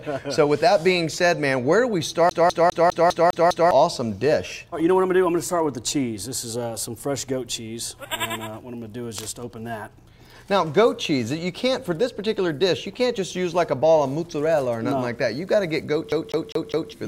get. so with that being said, man, where do we start awesome dish? you know what I'm gonna do? I'm gonna start with the cheese. This is uh, some fresh goat cheese, and uh, what I'm gonna do is just open that. Now, goat cheese, you can't, for this particular dish, you can't just use like a ball of mozzarella or nothing no. like that. You've got to get goat for